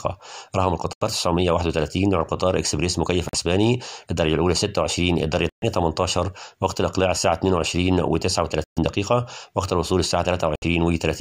رقم القطار 931 نوع القطار إكسبريس مكيف أسباني الدرجة الأولى 26 الدرجة الثانية 18 وقت الإقلاع الساعة 22 و39 دقيقة وقت الوصول الساعة 23 و30